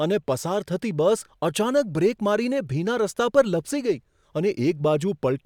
અને પસાર થતી બસ અચાનક બ્રેક મારીને ભીના રસ્તા પર લપસી ગઈ અને એક બાજુ પલટી